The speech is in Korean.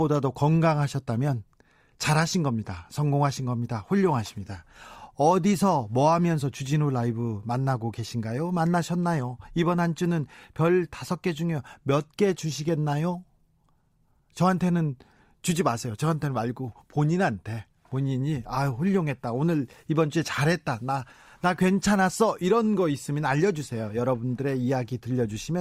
무엇보다도 건강하셨다면 잘하신 겁니다. 성공하신 겁니다. 훌륭하십니다. 어디서 뭐 하면서 주진우 라이브 만나고 계신가요? 만나셨나요? 이번 한 주는 별 다섯 개 중에 몇 개 주시겠나요? 저한테는 주지 마세요. 저한테는 말고 본인한테 본인이 아 훌륭했다 오늘 이번 주에 잘했다 나나 나 괜찮았어 이런 거 있으면 알려주세요 여러분들의 이야기 들려주시면